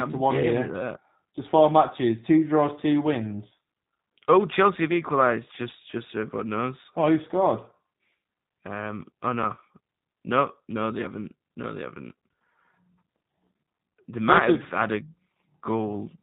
I'm to 1 here. Just four matches, two draws, two wins. Oh, Chelsea have equalised, just just so everyone knows. Oh, you scored? Um. Oh, no. No, no, they haven't. No, they haven't. They might have had a goal